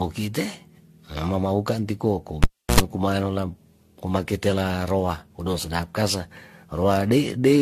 hokite he mamauka antiko kowe kumanolamu maketela roa odo sadap kase roa dei